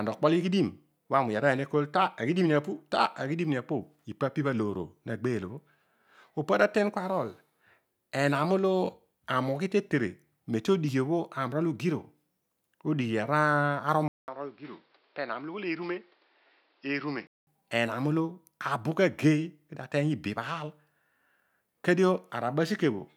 And okpo lo ighidim ede aroiy nekol kua ta aghidim ni apu ta aghidim apu ipa po bho aloor o nagheel o. opo atein kua arol aami ughi tetere medi ogir obho ami urol ngir o odighi arumuum obho ami urol ugiro kinadien enam olo ughol erune. Erune penam olo abugh ageiy ateiy ibi ibhaal kedio areba sikebho